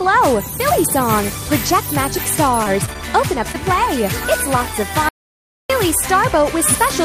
glow, Filly song, project magic stars, open up to play. It's lots of fun. Filly Star boat with special